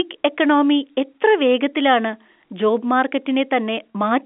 gig economy എത്ര വേഗത്തിലാണ് job മാർക്കറ്റിനെ തന്നെ